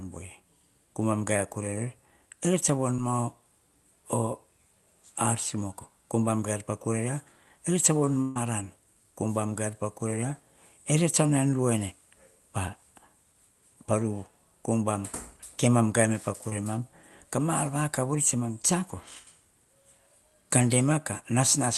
bue, ko umbam gae a kurerior, ere tsoa vonmo o-o ar simoko, ko umbam gaier pa kurerio, ere tsa von ma aran, ko umbam gaier pa kureria, ere tsa near ruene. Pa paruvu komam gaeme pa kuremam kama ar vakav tsomam tsiako, kadema ka nasnas